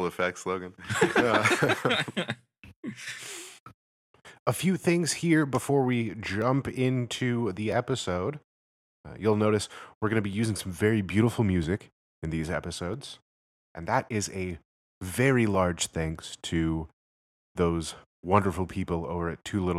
effects, Logan. Uh, a few things here before we jump into the episode. Uh, you'll notice we're going to be using some very beautiful music in these episodes. And that is a very large thanks to those wonderful people over at Two Little